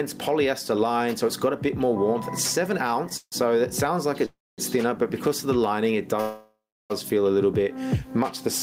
polyester line, so it's got a bit more warmth. It's seven ounce, so that sounds like it's thinner, but because of the lining, it does feel a little bit much the